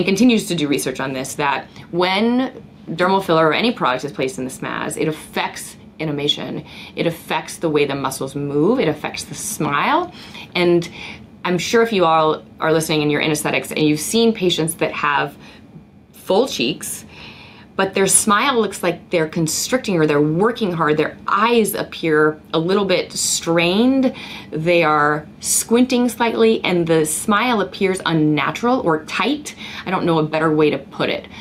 continues to do research on this that when dermal filler or any product is placed in the SMAS, it affects animation. It affects the way the muscles move, it affects the smile. And I'm sure if you all are listening and you're in aesthetics and you've seen patients that have full cheeks, but their smile looks like they're constricting or they're working hard. Their eyes appear a little bit strained. They are squinting slightly, and the smile appears unnatural or tight. I don't know a better way to put it.